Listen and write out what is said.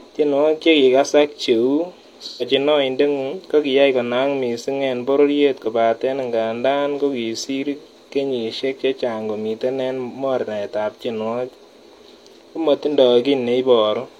Tionwogik che kikasak cheu "sochin oindeng'ung"kokiyai konak missing en bororiet kobaten angandan kokisir kenyisiek chechang komiten en mornetab tienwogik, Komotindoi kiy neiboru.